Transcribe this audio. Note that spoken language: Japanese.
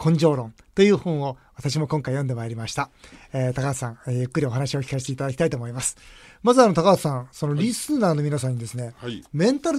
根性論という本を私も今回読んでまいりました。えー、高橋さん、えー、ゆっくりお話を聞かせていただきたいと思います。まずあの高橋さん、そのリスナーの皆さんにですね、はい、メンタル